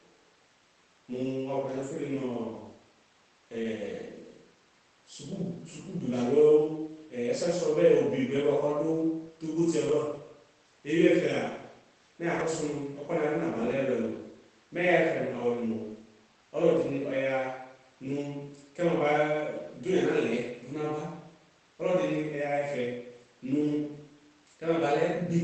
mʋ wafɔ nazɔ ɛfʋɛdi nʋ sʋkʋ sʋkʋbeba alʋ ɛsɛsrɔbɛ obebɛ bʋakʋ dʋ togotieva ewi ɛfʋa mɛyakɔsʋ nʋ ɛkʋ wani akanabalɛ ɛlʋ ɛlʋ mɛ ɛyaxɛfɛ nawʋɛ lʋmɔ ɔlɔdini ɔyaxa nʋ kɛmaba dʋ yamaliɛ dʋ nava ɔlɔdini ɛyaxa ɛfɛ nʋ nʋ kɔmabalɛ ɛkʋbedi